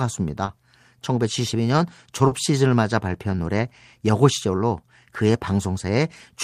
가수입니다. 1972년 졸업 시즌을 맞아 발표한 노래 여고 시절로 그의 방송사의